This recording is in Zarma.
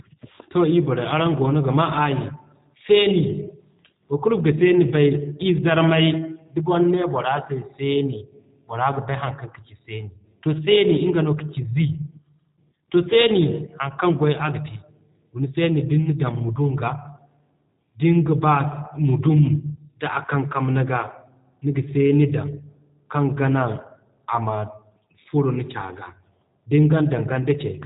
To ii borey araŋ goono ga maa aayi. Seeni boro kulu ga Seeni bay, ii Zarmay, da boro ne bora se Seeni, bora ga bay haŋ kaŋ kaci Seeni. To Seeni nga no kati Zi. To Seeni haŋ kaŋ gway aga te. Guna Seeni din na dan mudun ga, dinga ba mudun d'a kankam niga, niga Seeni dan kaŋ ga naŋ ama furo ni C'a ga din gan dan ganda cay